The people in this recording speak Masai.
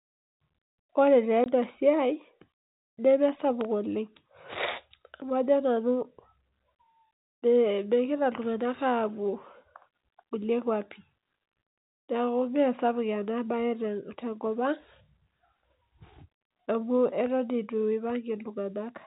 Ore taa ena siai nemesapuk oleng' amu ajo nanu megira iltung'anak aapuo kulie kuapi neeku mee sapuk ena baye tenkop ang' amu eton itu iipang' iltung'anak.